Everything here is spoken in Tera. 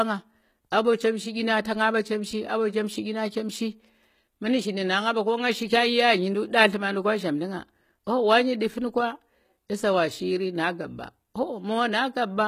nga aa ɓa chem shi ɗyinang ta nga ɓa chem shi, aa ɓo shim ɗyinang chem shi, mu nu̱zhing nu̱ nanga mba ko nga shi ka yi aa nye ɗallu̱ma nu kwa zamndu̱ nga wani nɗu̱ tun kwa iza wa shi yiri na gaɓ ɓa ohoh mo na gaɓ ɓa?